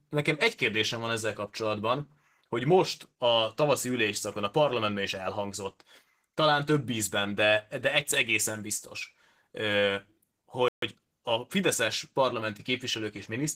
nekem egy kérdésem van ezzel kapcsolatban, hogy most a tavaszi ülésszakon a parlamentben is elhangzott, talán több ízben, de, de egyszer egészen biztos, hogy a fideszes parlamenti képviselők és